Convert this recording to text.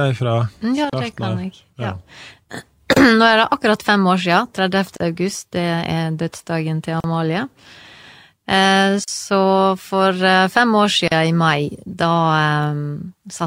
fra starten mm, av? Ja, det kan jeg. Ja. Nå er det akkurat fem år siden. 30. august, det er dødsdagen til Amalie. Eh, så for eh, fem år siden, i mai, da eh, satt